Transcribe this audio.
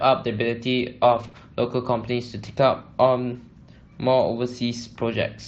up the ability of local companies to take on more overseas projects